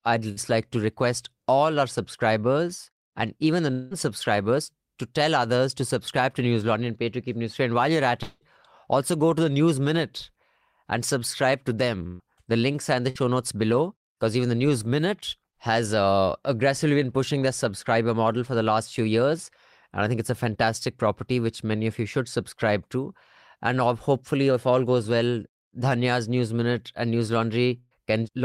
I'd just like to request all our subscribers and even the subscribers to tell others to subscribe to News Laundry and pay to keep news free. And while you're at also go to the News Minute and subscribe to them. The links are in the show notes below because even the News Minute has uh, aggressively been pushing their subscriber model for the last few years. And I think it's a fantastic property which many of you should subscribe to. And hopefully, if all goes well, Dhanya's News Minute and News Laundry can